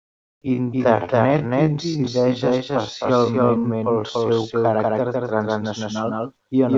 Internet incideix especialment pel seu caràcter transnacional i